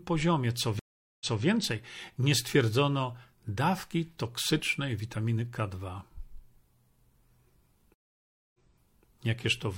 poziomie. Co więcej, nie stwierdzono dawki toksycznej witaminy K2. Jakież to